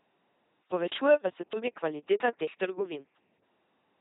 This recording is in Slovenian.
Povečuje pa se tudi kvaliteta teh trgovin.